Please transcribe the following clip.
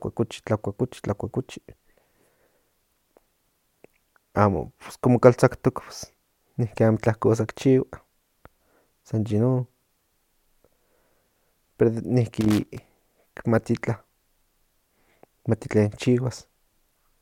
klakukuchi klakukuchi amo komo kalzhaktos pos niki amo kosa chihua san yinon pero niki amo nika mati klen chihuas